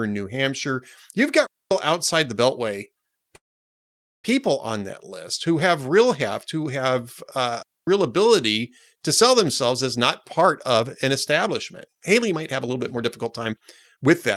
in New Hampshire. You've got real outside the Beltway people on that list who have real heft, who have uh, real ability to sell themselves as not part of an establishment. Haley might have a little bit more difficult time with that.